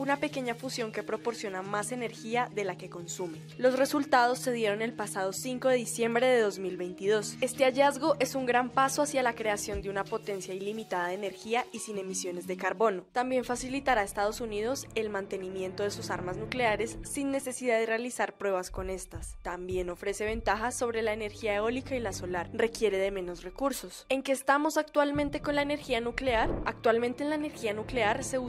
una pequeña fusión que proporciona más energía de la que consume. Los resultados se dieron el pasado 5 de diciembre de 2022 este hallazgo es un gran paso hacia la creación de una potencia ilimitada de energía y sin emisiones de carbono. También facilitará a Estados Unidos el mantenimiento de sus armas nucleares sin necesidad de realizar pruebas con estas. También ofrece ventajas sobre la energía eólica y la solar. Requiere de menos recursos. ¿En qué estamos actualmente con la energía nuclear? Actualmente en la energía nuclear se